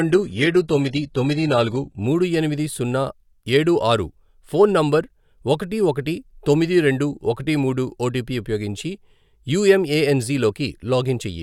రెండు ఏడు తొమ్మిది తొమ్మిది నాలుగు మూడు ఎనిమిది సున్నా ఏడు ఆరు ఫోన్ నంబర్ ఒకటి ఒకటి తొమ్మిది రెండు ఒకటి మూడు ఓటిపి ఉపయోగించి యూఎంఏఎన్జి లోకి లాగిన్ చేయి.